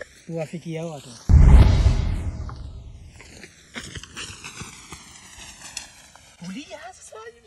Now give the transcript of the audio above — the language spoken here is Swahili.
tuwafikie hao watu. kulia sasa